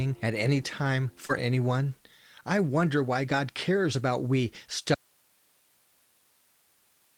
at any time for anyone? I wonder why God cares about we stubborn God